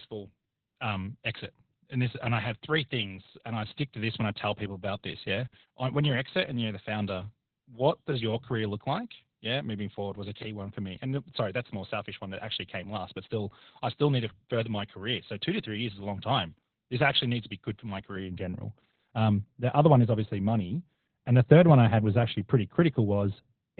um, exit. And this, and I had three things, and I stick to this when I tell people about this. Yeah, when you're exit and you're the founder, what does your career look like? Yeah, moving forward was a key one for me. And uh, sorry, that's the more selfish one that actually came last, but still, I still need to further my career. So two to three years is a long time. This actually needs to be good for my career in general. Um, the other one is obviously money, and the third one I had was actually pretty critical. Was